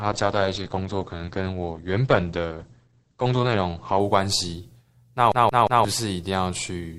他交代一些工作，可能跟我原本的工作内容毫无关系，那不是一定要去